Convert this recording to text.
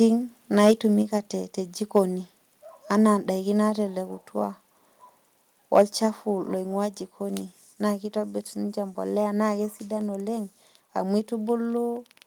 naitumika tejikoni anaa indaiki naatelekutua olchafu oingua jikoni naa kitobir sininje embolea naakitobir oleng' amu eitubilu